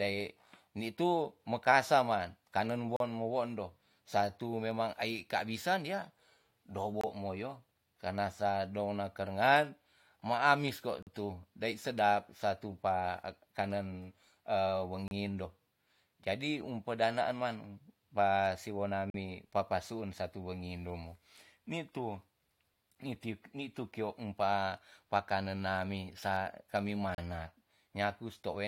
Dae ni tu mekasaman kangen won wo endo satu memang ai kabisan ya dobo moyo karna sa dona karengan ma amis kwa tu dae sedap satu pa kanen e wengindo jadi um pedanaan man ba siwon nami papasun satu wengindo mo ni tu - ni tyu- ni tu kio em pa pakenan nami sa kami mana nyaku tou